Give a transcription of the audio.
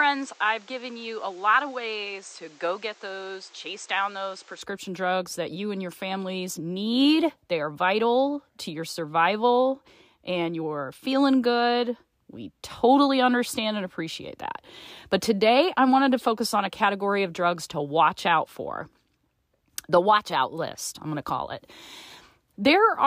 friends, I've given you a lot of ways to go get those, chase down those prescription drugs that you and your families need. They are vital to your survival and you're feeling good. We totally understand and appreciate that. But today I wanted to focus on a category of drugs to watch out for the watch out list, I'm going to call it. There